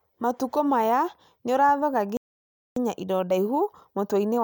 Matukũ maya nĩ ũrathoga nginya indo ndaihu mutwiini-inĩ